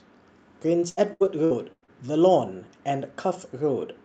Prince Edward Road The Lawn and Cuff Road